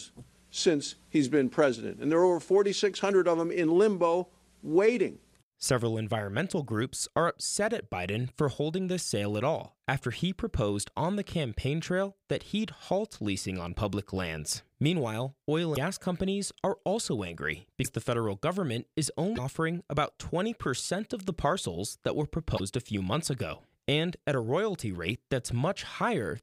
since he's been president. And there are over 4,600 of them in limbo waiting. Several environmental groups are upset at Biden for holding this sale at all after he proposed on the campaign trail that he'd halt leasing on public lands. Meanwhile, oil gas companies are also angry because the federal government is only offering about 20% of the parcels that were proposed a few months ago and at a royalty rate that's much higher